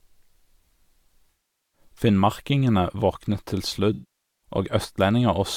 Finnmarkingene våknet til sludd, og østlendinger og